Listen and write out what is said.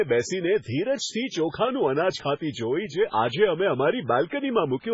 બેસીને ધીરજથી ચોખાનું અનાજ ખાતી જોઈ, જે આજે અમે અમારી બાલ્કનીમાં મૂક્યું